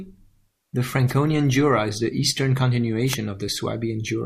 the Franconian Jura is the eastern continuation of the Swabian